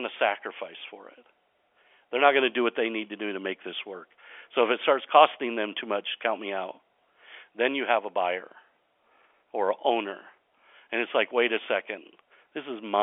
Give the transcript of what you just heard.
to sacrifice for it. They're not going to do what they need to do to make this work. So if it starts costing them too much, count me out. Then you have a buyer or an owner. And it's like, wait a second, this is